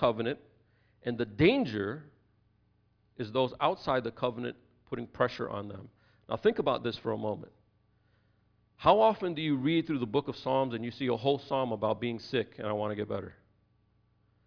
covenant, and the danger is those outside the covenant putting pressure on them. Now, think about this for a moment. How often do you read through the book of Psalms and you see a whole psalm about being sick and I want to get better?